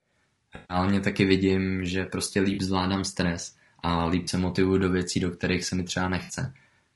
Reálně taky vidím, že prostě líp zvládám stres a líp se motivuju do věcí, do kterých se mi třeba nechce.